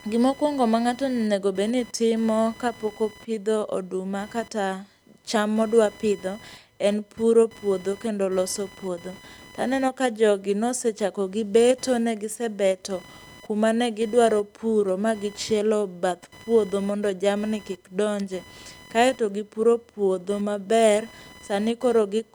Gimokuongo ma ng'ato onego obenitimo kapok opidho oduma kata cham modwapidho en puro puodho kendo loso puodho. Taneno ka jogi nosechako gi beto, negisebeto kuma negidwaro puro magi chielo bath puodho mondo jamni kik donje kae to gipuro puodho maber sani koro